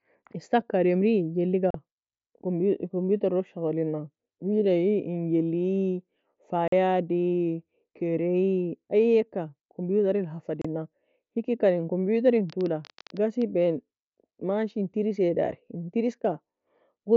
Isaka ademri jelliga computer log shogolina, wida ei en jelli, fayiad, karaie, ayeaka computeril hafadena, hikkan in computerin touela ghassebaie mashein treisea dari, in tiriska قرص